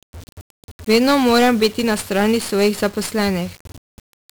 Vedno moram biti na strani svojih zaposlenih.